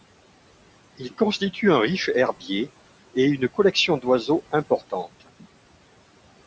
Il constitue un riche herbier et une collection d’oiseaux importante.